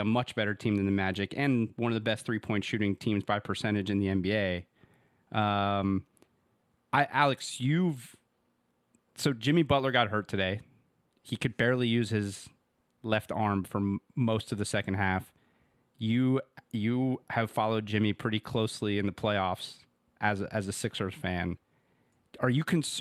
a much better team than the Magic and one of the best three point shooting teams by percentage in the NBA. Um, I Alex, you've so Jimmy Butler got hurt today. He could barely use his left arm for m- most of the second half. You you have followed Jimmy pretty closely in the playoffs as as a Sixers fan. Are you